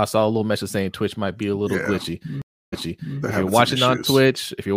I saw a little message saying Twitch might be a little yeah, glitchy. If you're watching on Twitch, if you're